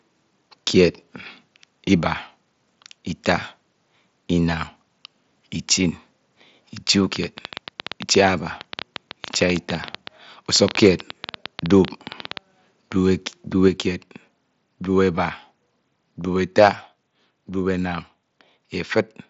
. kied. iba. ita. inañ. itin. ituikied. itiahaba. itia ita. usukkied. dup. du dupehied. dupeba. dupota. dupenañ, efud.